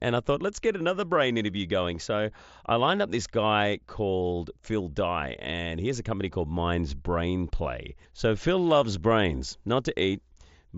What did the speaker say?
and I thought, let's get another brain interview going. So, I lined up this guy called Phil Dye, and he has a company called Minds Brain Play. So, Phil loves brains, not to eat,